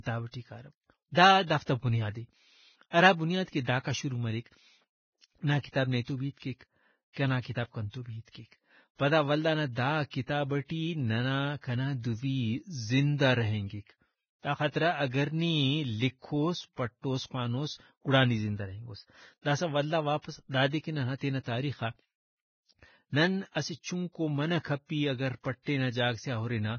کتاب ٹی کارہ۔ دا دافتا بنیادے ہرابنیاد کہ داکا شروع مریک نا کتاب نے تو بھی ہیت کیک کنا کتاب کنتو بھی ہیت کیک پدا ولدا نا دا کتاب ٹی ننا کنا دوی زندہ رہینگک دا خاطرا اگر نی لکھوس پٹوس خوانوس گڑا نی زندہ رہینگوس داسہ ولدا واپس دادے کہ نن ہتینہ تاریخا نن اسہ چُھنکو منہ کپی اگر پٹینہ جاگہ سے آ ہُرنہ